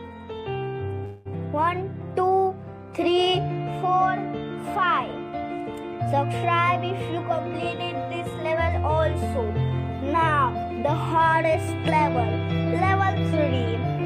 One, two, three, four, five. Subscribe if you completed this level also. Now, the hardest level, level 3.